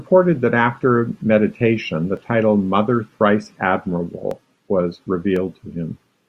reported that after meditation, the title "Mother Thrice Admirable" was revealed to him.